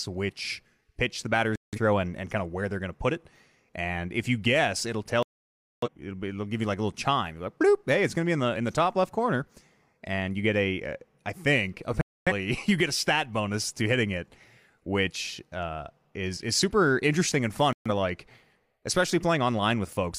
which pitch the batter is throw and, and kind of where they're going to put it. And if you guess, it'll tell it'll, be, it'll give you like a little chime. like bloop, hey, it's going to be in the in the top left corner, and you get a uh, I think apparently you get a stat bonus to hitting it, which uh, is is super interesting and fun. like especially playing online with folks,